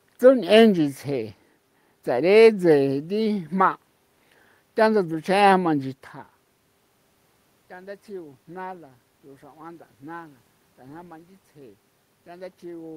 tsuñe'e nchitsje sare'e tsee thi jma' thena rutsan jma nchithja tandasiu'u jna la ruxrau'an ndajnala tajna manchitsje tanda thjigu